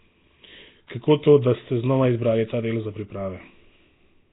Kako to, da ste znova izbrali ta del za priprave?